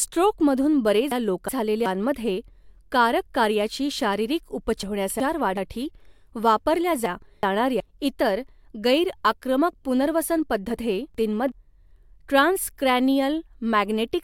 स्ट्रोकमधून बरे झालेल्या लोकांमध्ये कारक कार्याची शारीरिक उपचार वाढवण्यासाठी वापरल्या जाणार्या इतर गैर आक्रमक पुनर्वसन पद्धतींमध्ये ट्रान्सक्रॅनियल मॅग्नेटिक